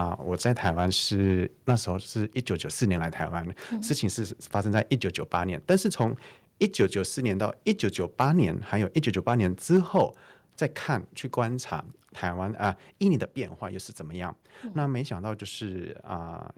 我在台湾是那时候是一九九四年来台湾，事情是发生在一九九八年，但是从一九九四年到一九九八年，还有一九九八年之后。在看去观察台湾啊印尼的变化又是怎么样？那没想到就是啊